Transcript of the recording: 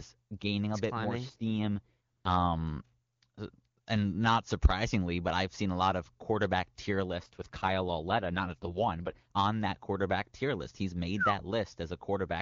gaining he's a bit climbing. more steam. Um, and not surprisingly, but I've seen a lot of quarterback tier lists with Kyle Lauletta, not at the one, but on that quarterback tier list. He's made that list as a quarterback